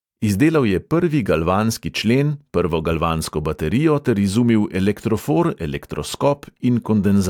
Izdelal je prvi galvanski člen, prvo galvansko baterijo ter izumil elektrofor, elektroskop in kondenzator.